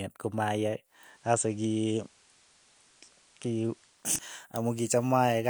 ko maiyai asa ki- ki amu kicham ayai